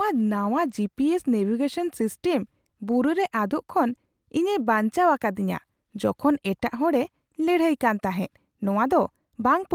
ᱱᱟᱶᱟ G P S navigation system ᱵᱩᱨᱩᱨᱮ ᱟᱫᱚᱜ ᱠᱷᱚᱱ ᱤᱧᱮ ᱵᱟᱧᱪᱟᱣ ᱟᱠᱟᱫᱤᱧᱟᱹ ᱡᱚᱠᱷᱚᱱ ᱮᱴᱟᱜ ᱦᱚᱲᱮ ᱞᱟᱹᱲᱦᱟᱹᱭ ᱠᱟᱱ ᱛᱟᱦᱮᱸᱫ ᱾ ᱱᱚᱶᱟ ᱫᱚ ᱵᱟᱝ